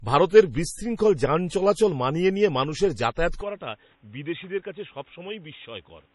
ভারতের বিশৃঙ্খল যান চলাচল মানিয়ে নিয়ে মানুষের যাতায়াত করাটা বিদেশীদের কাছে সবসময়ই বিস্ময়কর।